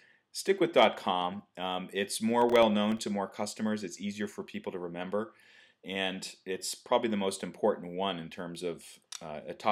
Stick with .com. Um, it's more well known to more customers. It's easier for people to remember, and it's probably the most important one in terms of uh, a top